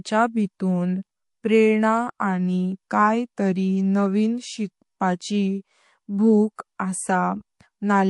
भीतून प्रेरणा आनी काय तरी नवीन शिकोआची भूक अस